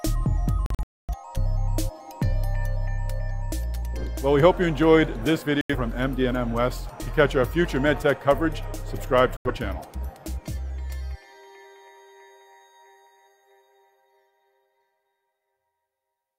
Well, we hope you enjoyed this video from MD&M West. To catch our future MedTech coverage, subscribe to channel.